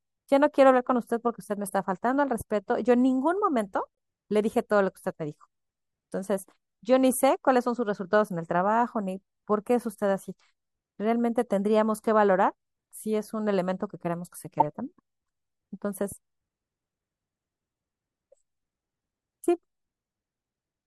ya no quiero hablar con usted porque usted me está faltando al respeto. Yo en ningún momento le dije todo lo que usted me dijo. Entonces, yo ni sé cuáles son sus resultados en el trabajo, ni por qué es usted así. Realmente tendríamos que valorar si es un elemento que queremos que se quede también. Entonces, sí,